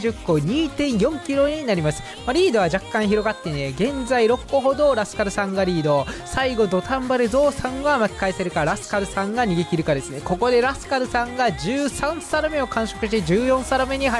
個 2.4kg になります、まあ、リードは若干広がってね現在6個ほどラスカルさんがリード最後土壇場でゾウさんが巻き返せるかラスカルさんが逃げ切るかですねここでラスカルさんが13皿目を完食して14皿目に入